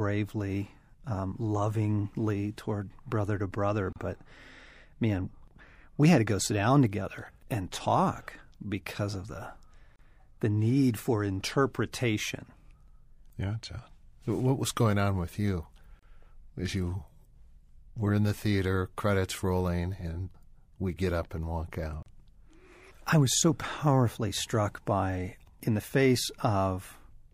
bravely, um, lovingly toward brother to brother. But man, we had to go sit down together and talk because of the the need for interpretation. Yeah, John. What was going on with you as you we're in the theater, credits rolling, and we get up and walk out. I was so powerfully struck by, in the face of